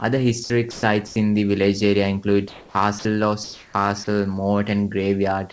Other historic sites in the village area include Castlelost Castle, moat, and graveyard.